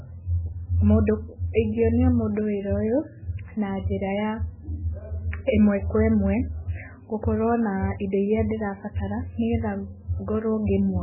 mũndũ, ingĩonia mũndũ wĩra ũyũ na njĩra ya ĩmwe kwa ĩmwe. Gũkorũo na indo iria ndĩrabatara nĩgetha ngorũo ngĩmwonia